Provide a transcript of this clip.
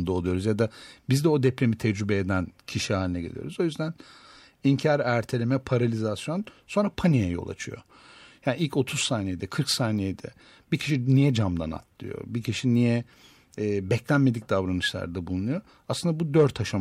oluyoruz ya da biz de o depremi tecrübe eden kişi haline geliyoruz. O yüzden inkar, erteleme, paralizasyon sonra paniğe yol açıyor. Yani ilk 30 saniyede, 40 saniyede bir kişi niye camdan atlıyor? Bir kişi niye e, beklenmedik davranışlarda bulunuyor? Aslında bu dört